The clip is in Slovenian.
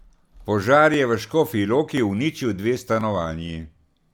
Požar je v Škofji Loki uničil dve stanovanji.